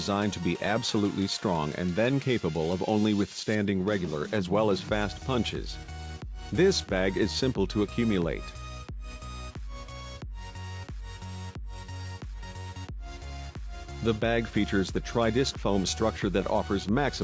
designed to be absolutely strong and then capable of only withstanding regular as well as fast punches. This bag is simple to accumulate The bag features the tri-disc foam structure that offers maximum